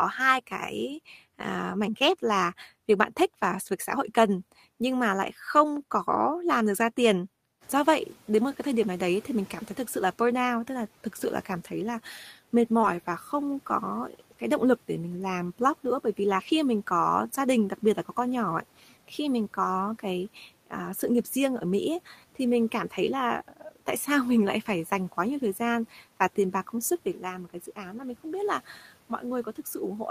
hai cái à, mảnh ghép là việc bạn thích và việc xã hội cần nhưng mà lại không có làm được ra tiền do vậy đến một cái thời điểm này đấy thì mình cảm thấy thực sự là burnout tức là thực sự là cảm thấy là mệt mỏi và không có cái động lực để mình làm blog nữa bởi vì là khi mình có gia đình đặc biệt là có con nhỏ ấy, khi mình có cái à, sự nghiệp riêng ở Mỹ thì mình cảm thấy là ờ, tại sao mình lại phải dành quá nhiều thời gian và tiền bạc công sức để làm một cái dự án mà mình không biết là mọi người có thực sự ủng hộ hay không